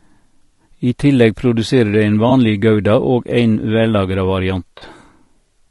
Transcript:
I tillegg produserer dei ein vanleg gouda, og ein vellagra variant.